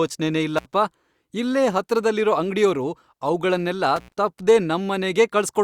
ಯೋಚ್ನೆನೇ ಇಲ್ಲಪ್ಪ, ಇಲ್ಲೇ ಹತ್ರದಲ್ಲಿರೋ ಅಂಗ್ಡಿಯೋರು ಅವ್ಗಳ್ನೆಲ್ಲ ತಪ್ದೇ ನಮ್ಮನೆಗೇ